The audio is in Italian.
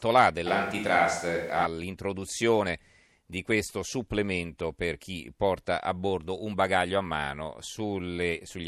là dell'antitrust all'introduzione di questo supplemento per chi porta a bordo un bagaglio a mano sulle, sugli